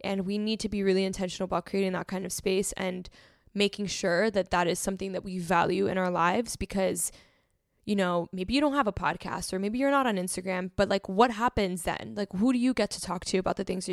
And we need to be really intentional about creating that kind of space and making sure that that is something that we value in our lives because you know, maybe you don't have a podcast or maybe you're not on Instagram, but like what happens then? Like who do you get to talk to about the things that